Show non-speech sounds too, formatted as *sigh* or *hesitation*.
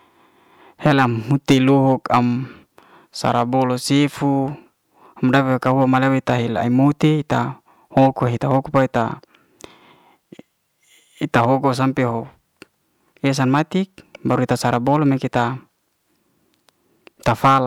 helam huti lo'hok am sara bo'lo sifu am daga ka ho ma'le we ita am muti ita hoko. ita hoko *hesitation* hita ho'ko sampe ho hesan matik baru eta sara bolo me keta ta fala,